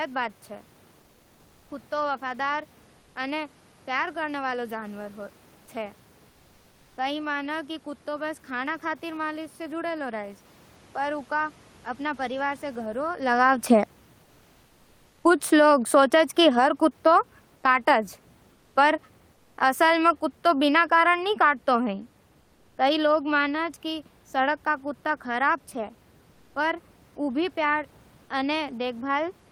गलत होवे। कुत्ता वफादार अने प्यार करनार जनावर होवे। कई माने की कुत्ता बस खाना खातिर मालिक से जुड़े रएज़ पर उँका अपन परिवार से गहरो लगाव होवे। कुछ लोग सोचा कि कुत्तों काटते हैं पर वह बिना कारण नहीं काटतो है। कई लोग मनोज की सड़क का कुत्ता खराब छे पर वह भी प्यार और दुलार के